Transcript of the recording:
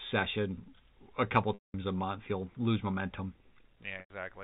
session a couple times a month. You'll lose momentum. Yeah, exactly.